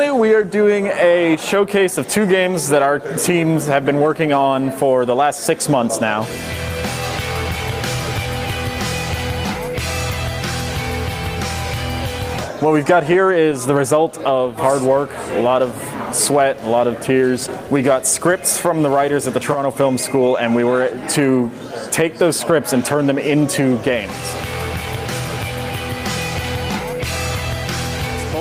we are doing a showcase of two games that our teams have been working on for the last six months now. What we've got here is the result of hard work, a lot of sweat, a lot of tears. We got scripts from the writers at the Toronto Film School, and we were to take those scripts and turn them into games.